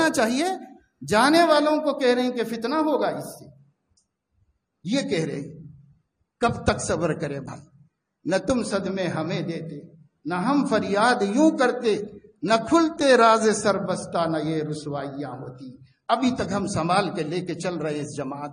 चाहिए जाने वालों को कह रहे हैं कि फितना होगा इससे ये कह रहे हैं कब तक सब्र करे भाई न तुम सदमे हमें देते न हम फरियाद यूं करते न खुलते राज सरबस्ता न ये रसवाइयाँ होती अभी तक हम संभाल के लेके चल रहे इस जमात